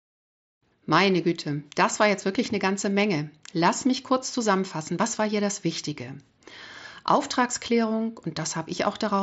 Meine Güte, das war jetzt wirklich eine ganze Menge. Lass mich kurz zusammenfassen, was war hier das Wichtige? Auftragsklärung, und das habe ich auch daraus